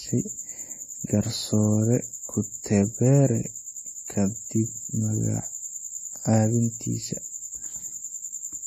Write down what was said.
garsoore Katureebe ka dib magacaabistiisa.